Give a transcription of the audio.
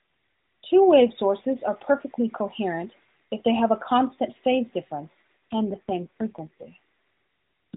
Two-wave sources are perfectly coherent if they have a constant phase difference and the same frequency.